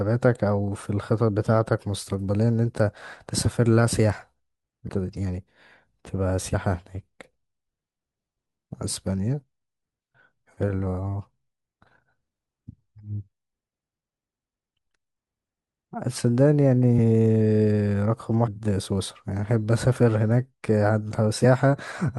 حساباتك او في الخطط بتاعتك مستقبليا ان انت تسافر لها سياحة انت يعني تبقى سياحة هناك اسبانيا حلو السودان يعني رقم واحد سويسرا يعني أحب أسافر هناك عن- سياحة